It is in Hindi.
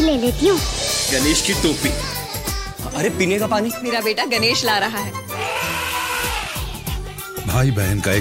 ले लेती हूँ गणेश की टोपी अरे पीने का पानी मेरा बेटा गणेश ला रहा है भाई बहन का